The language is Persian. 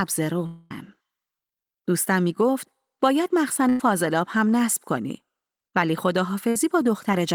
روشن. دوستم میگفت باید مخزن فاضلاب هم نصب کنی. ولی خداحافظی با دختر